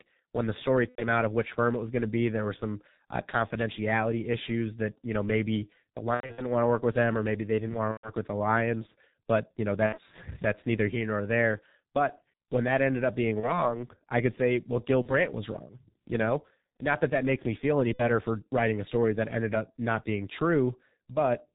when the story came out of which firm it was going to be, there were some uh, confidentiality issues that you know maybe the Lions didn't want to work with them, or maybe they didn't want work with the Lions. But you know that's that's neither here nor there. But when that ended up being wrong, I could say, well, Gil Brandt was wrong. You know, not that that makes me feel any better for writing a story that ended up not being true, but